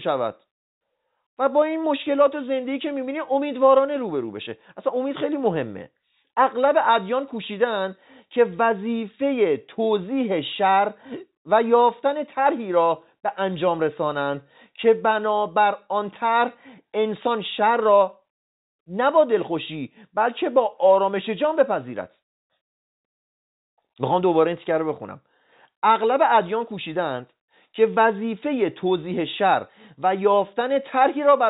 شود و با این مشکلات زندگی که میبینی امیدوارانه روبرو بشه اصلا امید خیلی مهمه اغلب ادیان کوشیدن که وظیفه توضیح شر و یافتن طرحی را به انجام رسانند که بنابر آن طرح انسان شر را نه با دلخوشی بلکه با آرامش جان بپذیرد میخوام دوباره این تیکه رو بخونم اغلب ادیان کوشیدند که وظیفه توضیح شر و یافتن طرحی را برای